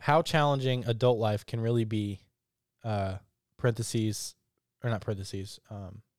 how challenging adult life can really be, uh, parentheses, or not parentheses, um,